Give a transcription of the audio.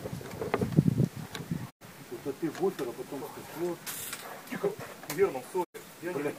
буфер, а потом стекло. Тихо. Верно, сори, я Блядь. не